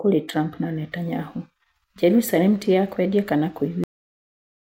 kũrĩ Trump na Netanyahu: Jerusalemu ti ya kwendia kana kũiguithanĩrio.